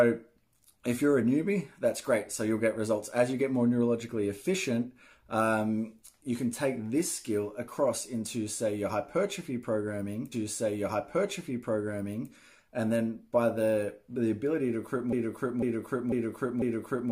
if you're a newbie, that's great. So you'll get results as you get more neurologically efficient. Um, you can take this skill across into say your hypertrophy programming and then by the the ability to recruit